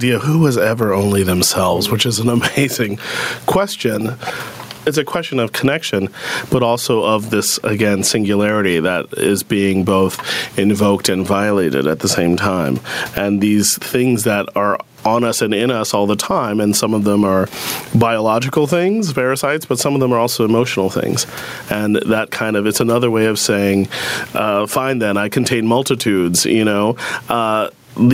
who was ever only themselves, which is an amazing question. It's a question of connection, but also of this, again, singularity that is being both invoked and violated at the same time. And these things that are on us and in us all the time, and some of them are biological things, parasites, but some of them are also emotional things. And that kind of, it's another way of saying, uh, fine then, I contain multitudes, you know. Uh,